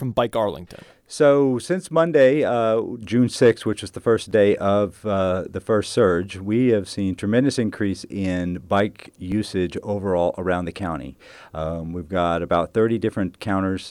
from Bike Arlington. So since Monday, uh, June 6th, which was the first day of uh, the first surge, we have seen tremendous increase in bike usage overall around the county. Um, we've got about 30 different counters